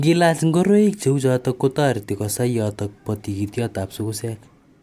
Ngliaach ngoroik che u choto ko tareri kosai yoto po tikityotap sugusek